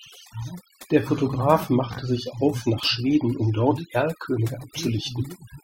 Der Fotograf machte sich auf nach Schweden, um dort Erlkönige abzulichten.